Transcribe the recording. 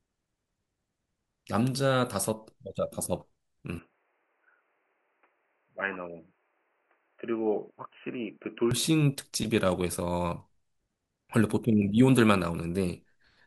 남자 다섯 여자 다섯 음, 많이 나오고 그리고 확실히 그 돌싱 특집이라고 해서 원래 보통 미혼들만 나오는데